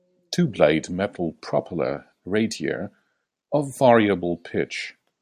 Two-blade metal propeller Ratier, of variable pitch.